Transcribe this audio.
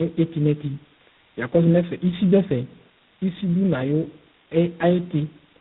iti niti yakɔsʋ nɛfɛ isi dʋ ɛfɛ isi dʋ nʋ ayʋ iti